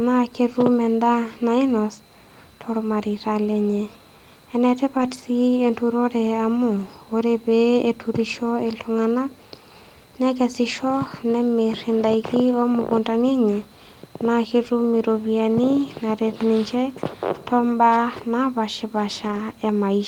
na ketumbendaa nainos tormareita lenye enetipat si enturore amu ore peturisho ltunganak nekesisho nemir ndakini imukundani enye naketum iropiyiani naret ninche tomba napaasha emaisha